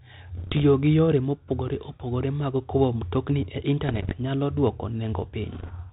Tiyo gi yore mopogore opogore mag kowo mtokni e intanet nyalo dwoko nengo piny.